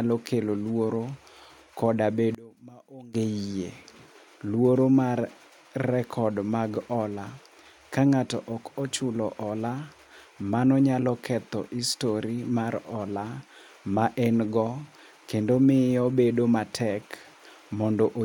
kodlo kelo luoro koda bedo maonge yie. Luoro mag record mag hola. Ka ng'ato ok ochulo hola, mano nyalo ketho histori mar hola ma en go kendo miyo bedo matek mondo